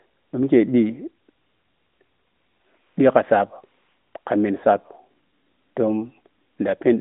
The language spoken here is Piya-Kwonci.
ma mite di ɗi ka saap kamen saap toh mun ɗa pen